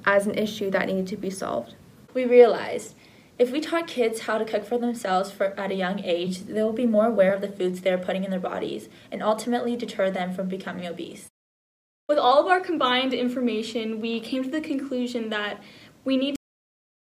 as an issue that needed to be solved. We realized if we taught kids how to cook for themselves for, at a young age, they will be more aware of the foods they are putting in their bodies and ultimately deter them from becoming obese. With all of our combined information, we came to the conclusion that we need